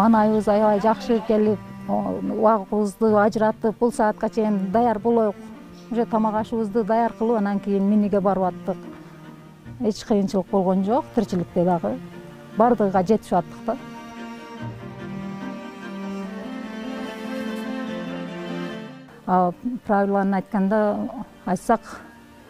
маанайыбыз аябай жакшы келип убагыбызды ажыратып бул саатка чейин даяр болоюк уже тамақ ашыбызды даяр кылып анан кийин миниге барып аттык эч кыйынчылык болгон жок тиричиликте дагы баардыгыга жетишип аттык да правиланы айтканда айтсак